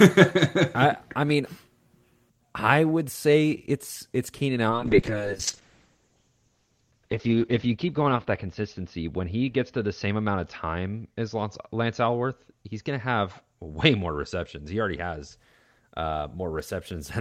I I mean, I would say it's it's Keenan Allen because if you if you keep going off that consistency, when he gets to the same amount of time as Lance, Lance Alworth, he's gonna have way more receptions. He already has uh, more receptions than